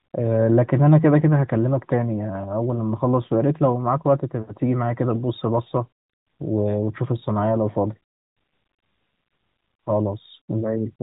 آه لكن انا كده كده هكلمك تاني آه، اول لما اخلص ويا ريت لو معاك وقت تبقى تيجي معايا كده تبص بصة و- وتشوف الصناعية لو فاضي خلاص زي الفل